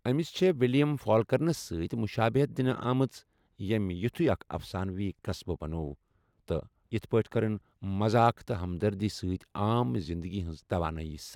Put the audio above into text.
أمِس چھے ولیم فالکنرَس سۭتۍ بمشٲبِہیت دِنہٕ آمٕژ ییٚمہِ یِتھوٗیہ اکھ افسانوی قصبہٕ بنٛوٚو تہٕ اِتھٔیہ پٲٹھۍ کٕرٕن مزاخ تہٕ ہمدردی سۭتہِ عام زِنٛدٕگی ہٕنٛز توانٲئی